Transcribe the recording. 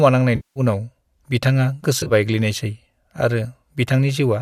खोमानांनायनि उनाव, बिथाङा गोसो बायग्लिनायसै आरो बिथांनि जिउआ